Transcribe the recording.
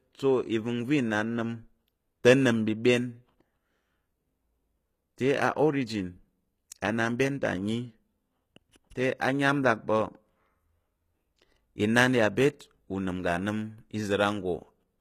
so i vəngva̱ inan nəm te nəm mbyebyen, te origina ananbyen. ta yi, ayam ɗak pa̱ inan yà byet unəm uga nəm iza̱ ranggo